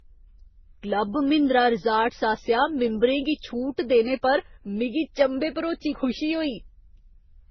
Club Mahindra resorts आसेआ मिंबरें गी छूट देने पर मिगी चंभे भरोची खुशी होई।